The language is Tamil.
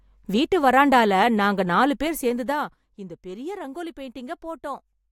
வீட்டு வராண்டால, நாங்க நாலு பேர் சேர்ந்துதான், இந்த பெரிய ரங்கோலி பெயிண்டிங்கை, போட்டோம்.